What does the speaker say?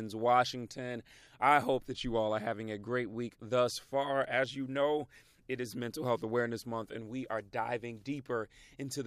Washington. I hope that you all are having a great week thus far. As you know, it is Mental Health Awareness Month, and we are diving deeper into